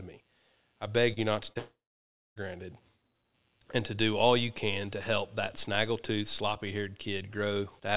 me. I beg you not to take granted and to do all you can to help that snaggletooth, sloppy haired kid grow to have